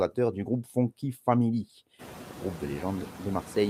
fondateur du groupe Funky Family groupe de légende de Marseille,